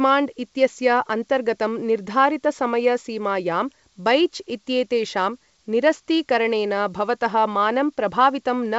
demand इत्यस्य अन्तर्गतं निर्धारित समय सीमायां बैच् इत्येतेषां निरस्तीकरणेन भवतः मानं प्रभावितं